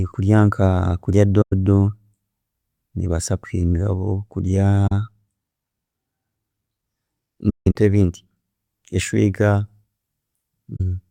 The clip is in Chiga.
Kurya nka, kurya doodo, nobaasa kuhinduraho, kurya nebintu ebindi, eshwiiga